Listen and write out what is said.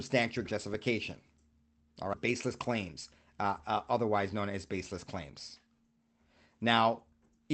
substantial justification. All right, baseless claims, uh, uh, otherwise known as baseless claims. Now,